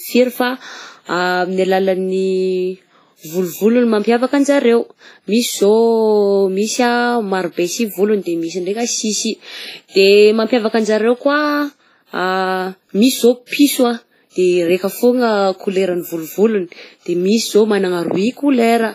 firy fa amim'ny alalan'ny volovolony no mampiavaka anjareo, misy zao misy a maro be sy volony de ndraiky sisy de mampiavaka anjareo koa: misy zao piso raika fôna couleur'ny volony, de misy zao manana roy couleur,